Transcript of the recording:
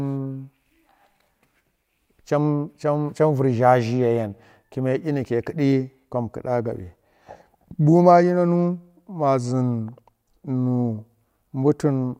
chem chem chem vur zhaaji yeyen dyim ku di kom kuda gabbi buu ma dyinonu wazun nu bu tunu